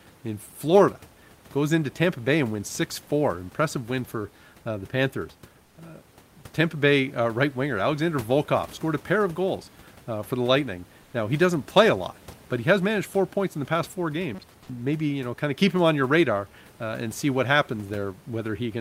In Florida, goes into Tampa Bay and wins 6 4. Impressive win for uh, the Panthers. Uh, Tampa Bay right winger Alexander Volkov scored a pair of goals for the Lightning. Now, he doesn't play a lot, but he has managed four points in the past four games. Maybe, you know, kind of keep him on your radar uh, and see what happens there, whether he